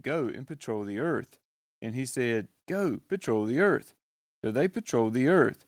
go and patrol the earth. And he said, Go, patrol the earth. So they patrolled the earth.